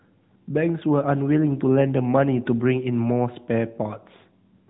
banks were unwilling to lend them money to bring in more spare parts